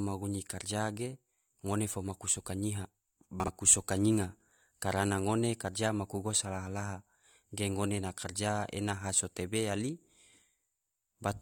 toma gunyihi karja ge ngone fo maku soka nyinga karana ngone karja maku gosa laha-laha ge ngone na karja ena haso tebe yali bato